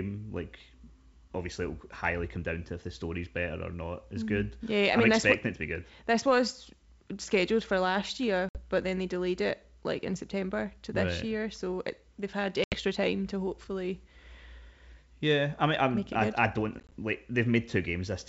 Like, obviously, it'll highly come down to if the story's better or not is mm. good. Yeah, I mean, I'm expecting it to be good. This was scheduled for last year, but then they delayed it like in September to this right. year. So it, they've had extra time to hopefully. Yeah, I mean, I'm, I, I don't like they've made two games this